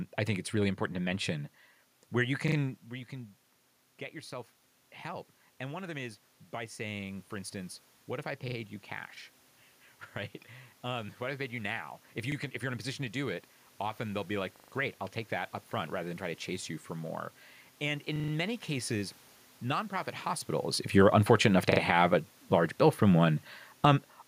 I think it's really important to mention where you can where you can get yourself help. And one of them is by saying, for instance, what if I paid you cash? right? Um, what if I paid you now? If you can if you're in a position to do it, often they'll be like, Great, I'll take that up front rather than try to chase you for more. And in many cases, nonprofit hospitals, if you're unfortunate enough to have a large bill from one, um,